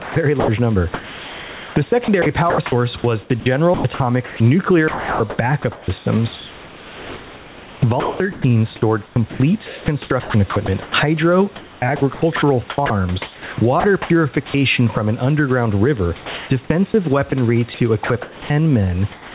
a very large number the secondary power source was the General Atomics nuclear power backup systems. Vault 13 stored complete construction equipment, hydro, agricultural farms, water purification from an underground river, defensive weaponry to equip 10 men,